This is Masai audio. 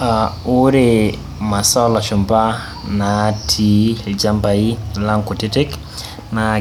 Ore imasaa oolashumba naatii ilchambai lang kutitik naa